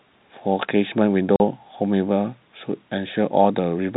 for casement windows homeowners should ensure all that rivets